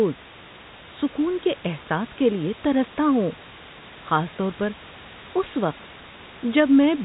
روز سکون کے احساس کے لیے ترستا ہوں، خاص طور پر اس وقت جب میں